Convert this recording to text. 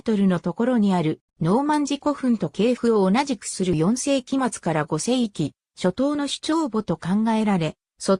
のところにあるノーマンジ古墳と系譜を同じくする4世紀末から5世紀諸島の主張母と考えられ、外